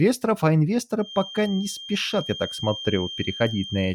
инвесторов, а инвесторы пока не спешат, я так смотрю, переходить купить на эти